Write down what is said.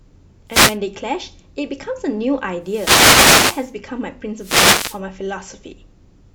and when they clash it becomes a new idea and that has become my principle or my philosophy